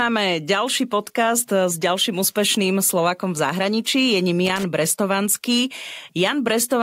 máme ďalší podcast s ďalším úspešným Slovakom v zahraničí, je ním Jan Brestovanský. Jan